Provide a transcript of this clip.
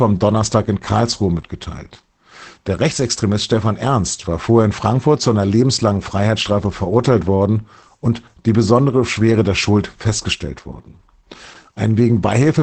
am Donnerstag in Karlsruhe mitgeteilt. Der Rechtsextremist Stefan Ernst war vorher in Frankfurt zu einer lebenslangen Freiheitsstrafe verurteilt worden und die besondere Schwere der Schuld festgestellt worden. Ein wegen Beihilfe